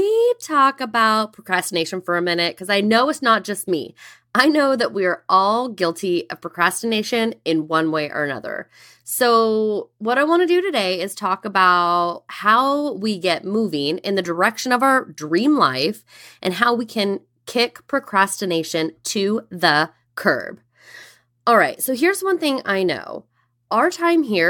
we talk about procrastination for a minute? Because I know it's not just me. I know that we are all guilty of procrastination in one way or another. So, what I want to do today is talk about how we get moving in the direction of our dream life and how we can kick procrastination to the curb. All right, so here's one thing I know our time here